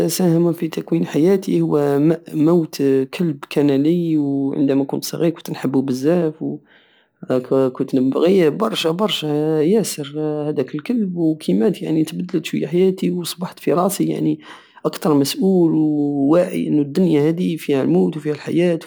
ساهم في تكوين حياتي هو مو- موت كلب كاني لي وعندما كنت صغير كنت نحبو بزاف وكنت نبغيه برشى برشى ياسر هداك الكلب وكي مات يعني تبدلت شوية حياتي واصبحت في راسي اكتر مسؤول وواعي انو الدنيا هدي فيها الموت وفيها لحيات